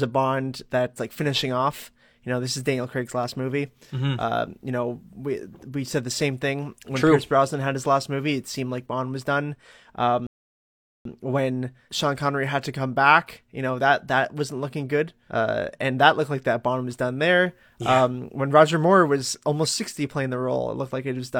a Bond that's like finishing off you know, this is Daniel Craig's last movie. Mm-hmm. Uh, you know, we we said the same thing when True. Pierce Brosnan had his last movie. It seemed like Bond was done. Um, when Sean Connery had to come back, you know that that wasn't looking good, uh, and that looked like that Bond was done there. Yeah. Um, when Roger Moore was almost sixty playing the role, it looked like it was